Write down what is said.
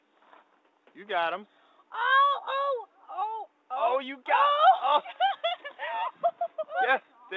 You got him. Oh, oh, oh, oh. Oh, you got oh. oh. yeah,